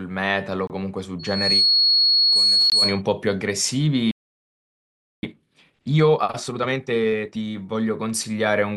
metal o comunque su generi con suoni un po' più aggressivi. Io assolutamente ti voglio consigliare un